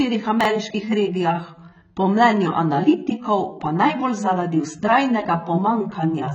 štirih ameriških regijah, po mnenju analitikov pa najbolj zaradi vztrajnega pomanjkanja